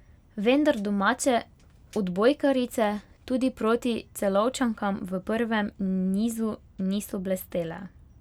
Vendar domače odbojkarice tudi proti Celovčankam v prvem nizu niso blestele.